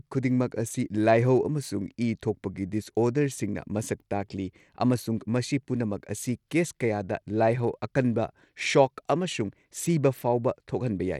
ꯈꯨꯗꯤꯡꯃꯛ ꯑꯁꯤ ꯂꯥꯏꯍꯧ ꯑꯃꯁꯨꯡ ꯏ ꯊꯣꯛꯄꯒꯤ ꯗꯤꯁꯑꯣꯔꯗꯔꯁꯤꯡꯅ ꯃꯁꯛ ꯇꯥꯛꯂꯤ ꯑꯃꯁꯨꯡ ꯃꯁꯤ ꯄꯨꯝꯅꯃꯛ ꯑꯁꯤ ꯀꯦꯁ ꯀꯌꯥꯗ ꯂꯥꯏꯍꯧ ꯑꯀꯟꯕ, ꯁꯣꯛ ꯑꯃꯁꯨꯡ ꯁꯤꯕ ꯐꯥꯎꯕ ꯊꯣꯛꯍꯟꯕ ꯌꯥꯏ꯫